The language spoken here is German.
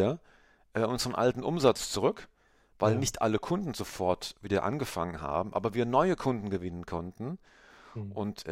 wieder äh, unseren alten Umsatz zurück, weil ja. nicht alle Kunden sofort wieder angefangen haben, aber wir neue Kunden gewinnen konnten. Mhm. Und,